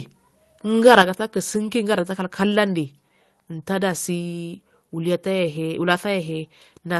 ngharinsinka garaga kulusinki ngaraga kalkalandi tadassi wuliyehee wulatayee